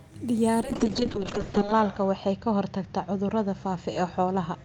Diyaarinta jadwalka talaalka waxay ka hortagtaa cudurada faafa ee xoolaha.